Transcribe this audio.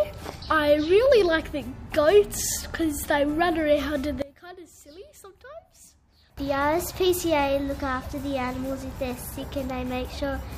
I really like the goats because they run around and they're kind of silly sometimes. The RSPCA look after the animals if they're sick and they make sure